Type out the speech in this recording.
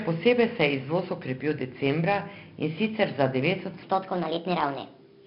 posebej se je izvoz okrepil decembra, in sicer za devet odstotkov na letni ravni.